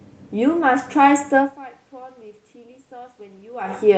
you must try stir fried prawn with chili sauce when you are here